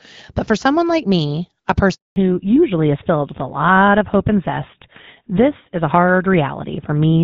But for someone like me, a person who usually is filled with a lot of hope and zest, this is a hard reality for me